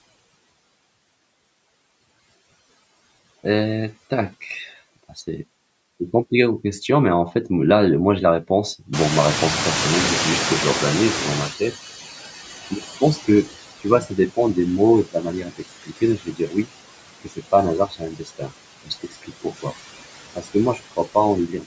Et tac, Bah, c'est c'est compliqué aux questions, mais en fait, là, moi, j'ai la réponse. Bon, ma réponse personnelle, mais c'est juste que je l'organise dans ma tête. Mais Je pense que, tu vois, ça dépend des mots et de la manière de l'expliquer, mais je vais dire oui, que c'est pas un hasard, c'est un destin. Et je t'explique pourquoi. Parce que moi, je crois pas en le libre,